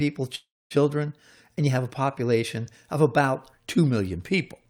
people, children, and you have a population of about 2 million people.